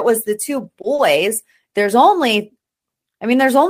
was the two boys, there's only I mean, there's only